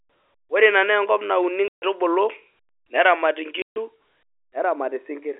Ore ina naa enkop nauni nkaitubulu, neramati nkishu, neramati isinkir.